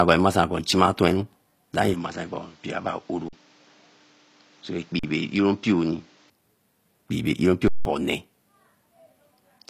ekpee bey oro mpio ko nee,